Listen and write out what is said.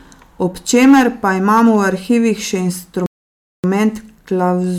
Ob čemer pa imamo v arhivih še instrument klavzure.